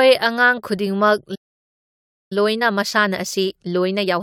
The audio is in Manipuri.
ꯑꯉꯥꯡ ꯈꯨꯗꯤꯡꯃꯛ ꯂꯣꯏꯅ ꯃꯁꯥꯟꯅꯥ ꯑꯁꯤ ꯂꯣꯏꯅ